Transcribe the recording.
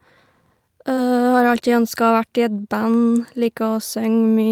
Har alltid ønsket å vært i et band, liker å søng